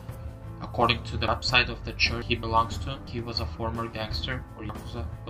According to the website of the church he belongs to, he was a former gangster or yakuza,